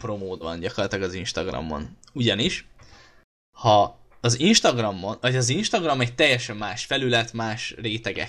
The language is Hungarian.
promód van gyakorlatilag az Instagramon. Ugyanis, ha az Instagramon, vagy az Instagram egy teljesen más felület, más rétegekkel